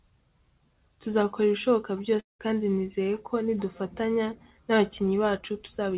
Tuzakora ibishoboka byose kandi nizeye ko nidufatanya n’abakinnyi bacu